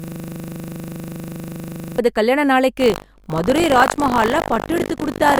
அஞ்சாவது கல்யாண நாளைக்கு மதுரை ராஜ்மஹால்ல பட்டு எடுத்து கொடுத்தாரு.